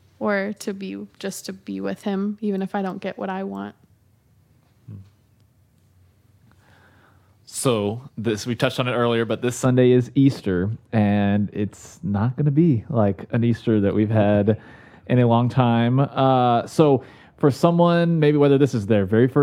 or to be just to be with him even if i don't get what i want So this we touched on it earlier, but this Sunday is Easter, and it's not going to be like an Easter that we've had in a long time. Uh, so for someone, maybe whether this is their very